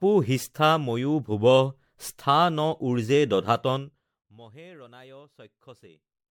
হিষ্ঠা ময়ো ভুৱঃ স্থা ন উৰ্জে দধাতন, মহে ৰণায় চক্ষসে,